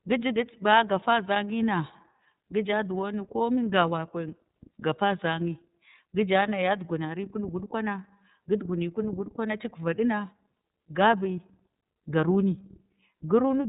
gi ju gəba gaoazanyina gi ja duwan komin gawakwain gapazak ni gu ja na yadoguna ri ii kunek gutwa na gutguni kunut gutkwana acik vaduna ga dii ga vuni guruni